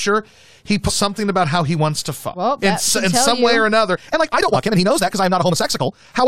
he posts something about how he wants to fuck. Well, in, in some you. way or another, and like I don't fuck him, and he knows that because I am not a homosexual.